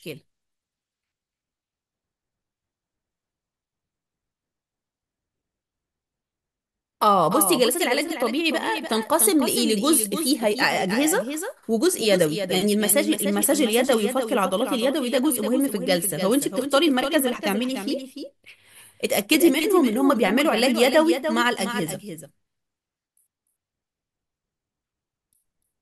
مشكله اه بصي جلسات العلاج الطبيعي بقى تنقسم لايه لجزء فيه هي- اجهزه وجزء يدوي يعني المساج المساج اليدوي وفك العضلات اليدوي ده جزء مهم في الجلسه فوانت بتختاري المركز اللي هتعملي فيه اتاكدي منهم ان هم بيعملوا علاج يدوي مع الاجهزه